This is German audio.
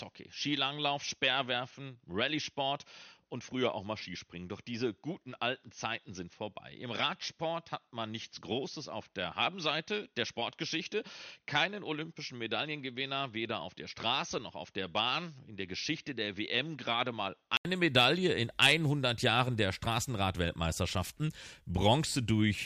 Eishockey, Skilanglauf, Sperrwerfen, Rallye-Sport und früher auch mal Skispringen. Doch diese guten alten Zeiten sind vorbei. Im Radsport hat man nichts Großes auf der Habenseite der Sportgeschichte. Keinen olympischen Medaillengewinner, weder auf der Straße noch auf der Bahn. In der Geschichte der WM gerade mal eine Medaille in 100 Jahren der Straßenradweltmeisterschaften. Bronze durch